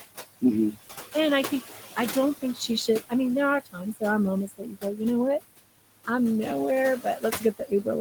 Mm-hmm. And I think, I don't think she should. I mean, there are times, there are moments that you go, you know what? I'm nowhere, but let's get the Uberlube,